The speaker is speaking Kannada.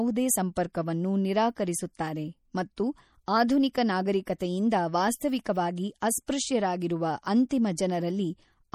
ಯಾವುದೇ ಸಂಪರ್ಕವನ್ನು ನಿರಾಕರಿಸುತ್ತಾರೆ ಮತ್ತು ಆಧುನಿಕ ನಾಗರಿಕತೆಯಿಂದ ವಾಸ್ತವಿಕವಾಗಿ ಅಸ್ಪೃಶ್ಯರಾಗಿರುವ ಅಂತಿಮ ಜನರಲ್ಲಿ